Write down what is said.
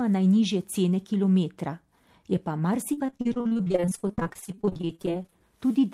najnižje cene kilometra, je pa marsikatero ljubljansko taksi podjetje tudi